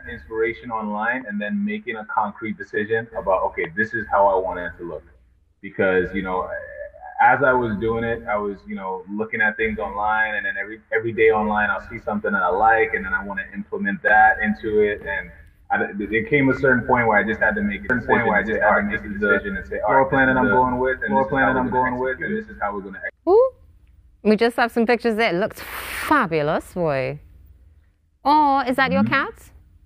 inspiration online and then making a concrete decision about okay, this is how I want it to look, because you know as I was doing it, I was, you know, looking at things online and then every every day online I'll see something that I like and then I want to implement that into it and I, it came a certain point where I just had to make a decision and say, all right, this is the floor plan that I'm going with and this is how we're going to execute it. Ooh. We just have some pictures there. It looks fabulous, boy. Oh, is that mm-hmm. your cat?